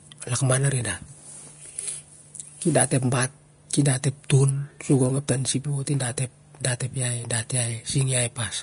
lakman animal at dat ep bat ki dat ep ton su gong ep tansip i anot i dat ep ai gong i sing ai pas